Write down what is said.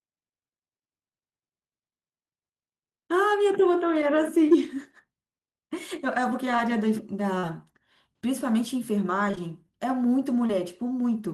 Ah, minha turma também era assim. Eu- é porque a área da, da- principalmente enfermagem, é muito mulher, tipo, muito.